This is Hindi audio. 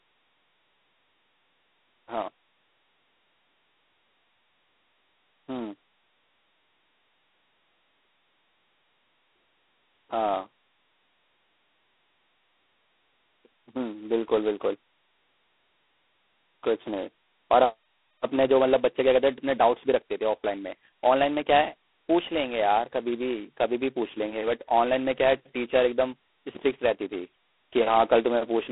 हाँ हम्म हाँ हम्म बिल्कुल बिल्कुल कुछ नहीं और अपने जो मतलब बच्चे क्या कहते हैं अपने डाउट्स भी रखते थे ऑफलाइन में ऑनलाइन में क्या है पूछ लेंगे यार कभी भी कभी भी पूछ लेंगे बट ऑनलाइन में क्या है टीचर एकदम स्ट्रिक्ट रहती थी कि हाँ कल तुम्हें पूछना